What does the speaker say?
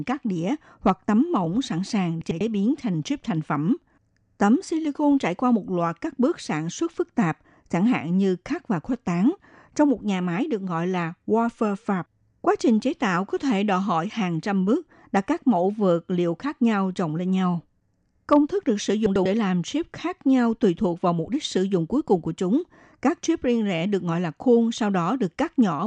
các đĩa hoặc tấm mỏng sẵn sàng để chế biến thành chip thành phẩm – Tấm silicon trải qua một loạt các bước sản xuất phức tạp, chẳng hạn như khắc và khuếch tán, trong một nhà máy được gọi là wafer fab. Quá trình chế tạo có thể đòi hỏi hàng trăm bước, đặt các mẫu vượt liệu khác nhau chồng lên nhau. Công thức được sử dụng để làm chip khác nhau tùy thuộc vào mục đích sử dụng cuối cùng của chúng. Các chip riêng rẽ được gọi là khuôn, sau đó được cắt nhỏ